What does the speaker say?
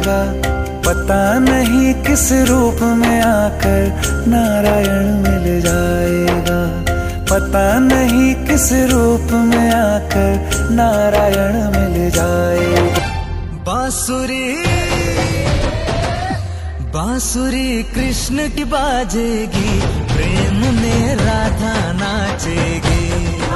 पता नहीं किस रूप में आकर नारायण मिल जाएगा पता नहीं किस रूप में आकर नारायण मिल जाएगा बांसुरी बांसुरी कृष्ण की बाजेगी